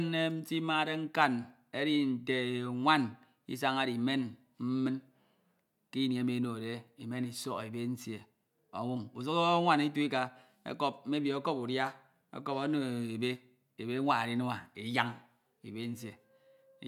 nsimade nkaiñ ech nte isañade imen mmin ke ini emi enode, imen isọk ebe nsie onoroñ. Usuk anwan itu ika ọkop mibi okop udia, ọkọp ono ebe, ebe anwañade mmua e nyañ ebe nbe nsie,